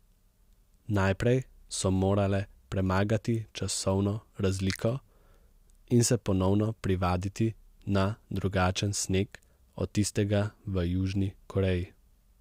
Najprej so morale premagati časovno razliko in se ponovno privaditi na drugačen sneg od tistega v Južni Koreji.